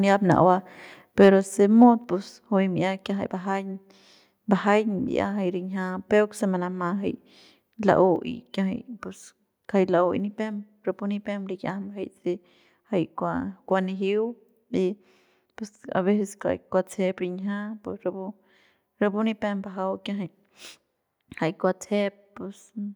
ni'iap na'ua pero se mut pus juy kiajay mi'ia bajaiñ bajaiñ mi'ia jay rinjia peuk se manama jay la'u y kiajay pus la'u y nipem rapu nipem lik'iajam jay se jay kua kua njiu y pus jay abecés jay kua tsejep rinjia pus rapu rapu nipep mbajau kiajay jay kua tsejep